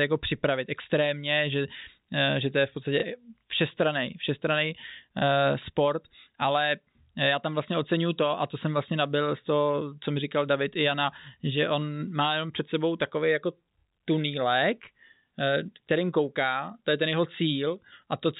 jako připravit extrémně, že, eh, že to je v podstatě všestranej, všestranej uh, sport, ale já tam vlastně oceňuju to, a to jsem vlastně nabil z toho, co mi říkal David i Jana, že on má jenom před sebou takový jako tunílek, eh, kterým kouká, to je ten jeho cíl a to, co